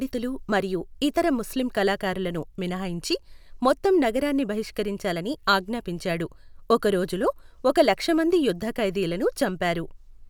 పండితులు మరియు ఇతర ముస్లిం కళాకారులను మినహాయించి మొత్తం నగరాన్ని బహిష్కరించాలని ఆజ్ఞాపించాడు, ఒక రోజులో ఒక లక్ష మంది యుద్ధ ఖైదీలను చంపారు.